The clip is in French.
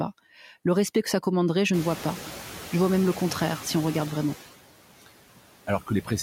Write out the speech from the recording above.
pas. Le respect que ça commanderait, je ne vois pas. Je vois même le contraire, si on regarde vraiment. Alors que les précédents